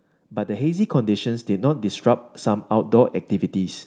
but the hazy conditions did not disrupt some outdoor activities